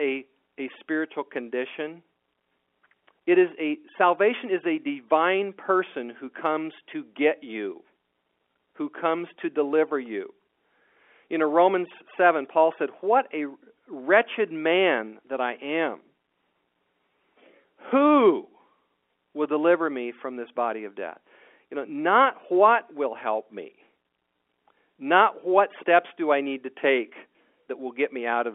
a, a spiritual condition. It is a salvation is a divine person who comes to get you who comes to deliver you. You know, Romans 7, Paul said, What a wretched man that I am. Who will deliver me from this body of death? You know, not what will help me, not what steps do I need to take that will get me out of